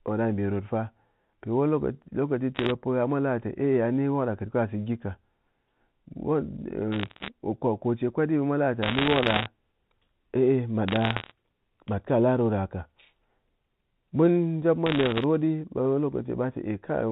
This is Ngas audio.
oɗa nɓi rot fa mpi lokaci che ɓ pugha mwa le té eh eh wok ɗa kɨt ka sit gyi ka, koche kwat ɓe mwa le gha ténɨ wok ɗa eh eh mat ɗa maat ka la ɗoɗa ka. Mun jep mwa ner kɨ rot ɓe wani lokaci ɓe